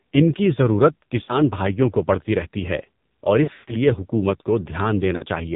ان کی ضرورت کسان بھائیوں کو پڑتی رہتی ہے اور اس کے لیے حکومت کو دھیان دینا چاہیے۔